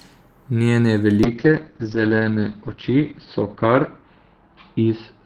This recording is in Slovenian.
njene velike, zelene oči so kar